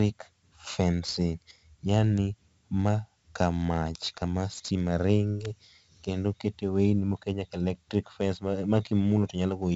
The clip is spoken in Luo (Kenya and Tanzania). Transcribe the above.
fencing yaani ma kar mach kama stima ringe mokete weyni ma kimulo to nyalo goyi